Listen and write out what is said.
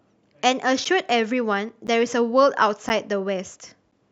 and assured everyone there is a world outside the west